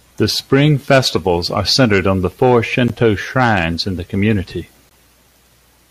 The spring festivals are centered on the Four Shinto Shrines in the community.